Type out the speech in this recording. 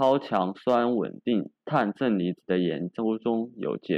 超强酸稳定碳正离子的研究中有杰